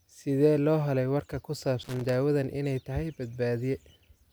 Sidee loo helay warka ku saabsan dawadan inay tahay badbaadiye?